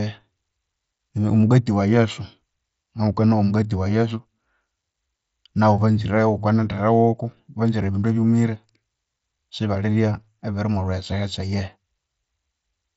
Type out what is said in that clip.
omugati wa yesu wamabya iwukanowa omugati wa yesu nawu banzire wukanatera woko banzire ebindu byumire, sibalirya ebiri mo lhughetseghetse eyehe.